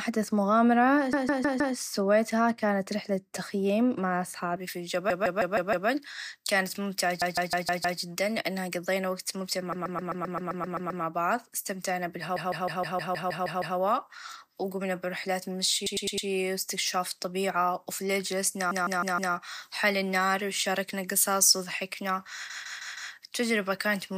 أحدث مغامره سويتها كانت رحله تخيم مع أصحابي في الچبل كانت ممتعه چدا لإنها قدينا وقت ممتع مع بعض إستمتعنا بالهوا و قمنا برحلات نمشي و إستكشاف الطبيعه و في الليل چلسنا و حل النهار وشاركنا قصص و ظحكنا التچربه كانت